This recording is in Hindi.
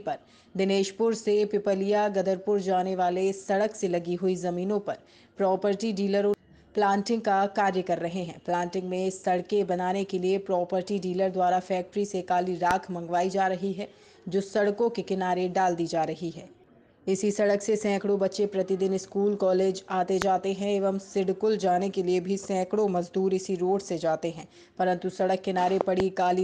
पर दिनेशपुर से पिपलिया गदरपुर जाने वाले सड़क से लगी हुई ज़मीनों पर प्रॉपर्टी डीलरों प्लांटिंग का कार्य कर रहे हैं प्लांटिंग में सड़कें बनाने के लिए प्रॉपर्टी डीलर द्वारा फैक्ट्री से काली राख मंगवाई जा रही है जो सड़कों के किनारे डाल दी जा रही है इसी सड़क से सैकड़ों बच्चे प्रतिदिन स्कूल कॉलेज आते जाते हैं एवं सिडकुल जाने के लिए भी सैकड़ों मजदूर इसी रोड से जाते हैं परंतु सड़क किनारे पड़ी काली